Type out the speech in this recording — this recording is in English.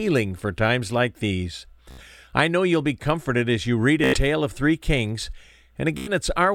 healing for times like these. I know you'll be comforted as you read A Tale of Three Kings. And again, it's our